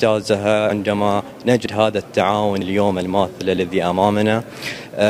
نجتازها عندما نجد هذا التعاون اليوم الماثل الذي امامنا